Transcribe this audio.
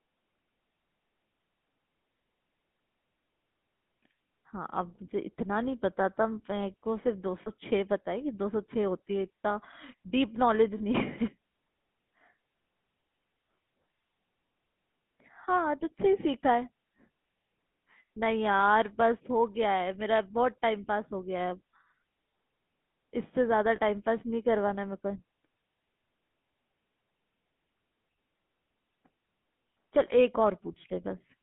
हाँ अब मुझे इतना नहीं पता था मेरे को सिर्फ 206 पता है कि 206 होती है इतना डीप नॉलेज नहीं है हाँ तुझसे ही सीखा है नहीं यार बस हो गया है मेरा बहुत टाइम पास हो गया है अब इससे ज्यादा टाइम पास नहीं करवाना है मेरे को चल एक और पूछ ले बस